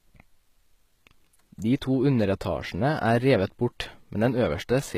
De to underetasjene er revet bort, men den øverste